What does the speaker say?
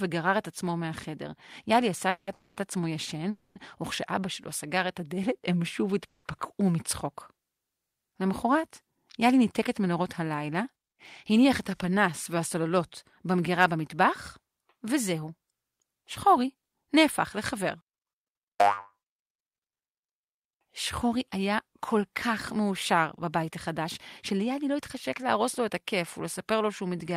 וגרר את עצמו מהחדר. יאלי עשה את עצמו ישן, וכשאבא שלו סגר את הדלת, הם שוב התפקעו מצחוק. למחרת, יאלי ניתק את מנורות הלילה, הניח את הפנס והסוללות במגירה במטבח, וזהו. שחורי נהפך לחבר. שחורי היה כל כך מאושר בבית החדש, שליעדי לא התחשק להרוס לו את הכיף ולספר לו שהוא